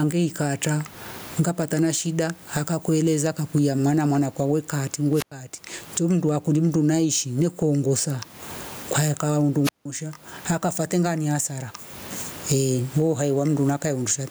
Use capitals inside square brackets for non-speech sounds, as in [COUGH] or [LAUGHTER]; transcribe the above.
ngekata ngapata na shida akakueleza akwiya mwana mwana kwawe katingwe kati chundua kulindum naishi ye koongosa kwaya kaundungsha akafata nge ni asara [HESITATION] wo hai wa mndu nakae umshate